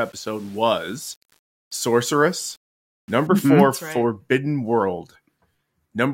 episode was Sorceress. Number mhm. 4 right. Forbidden World. Number